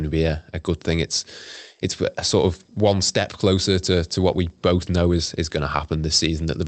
only be a, a good thing. It's it's sort of one step closer to, to what we both know is, is going to happen this season that